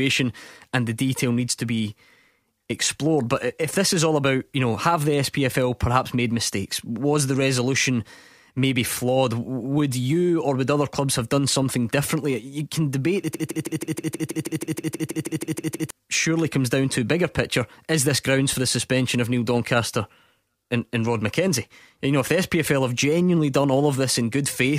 and the detail needs to be explored. But if this is all about, you know, have the SPFL perhaps made mistakes? Was the resolution maybe flawed? Would you or would other clubs have done something differently? You can debate the surely comes down to, bigger picture, is this grounds for the suspension of Neil Doncaster and, and Rod McKenzie? You know, if the SPFL have genuinely done all of this in good faith